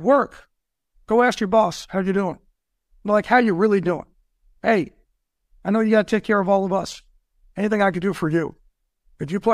work, go ask your boss, how you doing? Like, how you really doing? Hey, I know you got to take care of all of us. Anything I could do for you? If you play